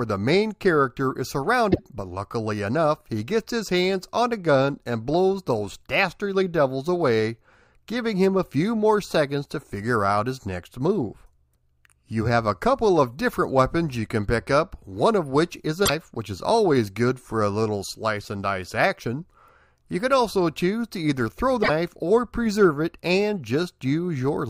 the main character is surrounded, but luckily enough, he gets his hands on a gun and blows those dastardly devils away, giving him a few more seconds to figure out his next move. You have a couple of different weapons you can pick up, one of which is a knife, which is always good for a little slice and dice action. You can also choose to either throw the knife or preserve it and just use your